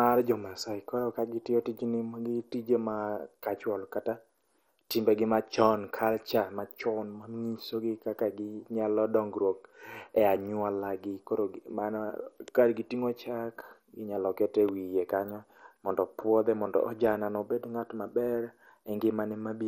mar jo Masai. Koro ka gitiyo tijni magi tije ma kachuol kata timbe gi machon kalcha machon ma nyisogi kaka ginyalo dongruok e anyuola gi. Koro gi mano ka giting'o chak, inyalo ket e wiye kanyo. Mondo opuodhe mondo ojana no obed ng'at maber e ngima ne mabiro